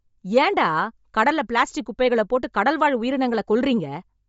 ஏன்டா கடல்ல பிளாஸ்டிக் குப்பைகளை போட்டுக் கடல் வாழ் உயிரினங்களக் கொல்றீங்க?